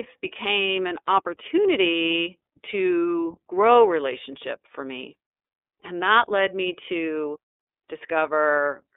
became an opportunity to grow relationship for me. And that led me to discover